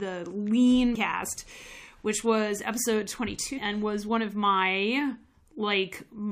the Lean podcast, which was episode 22 and was one of my like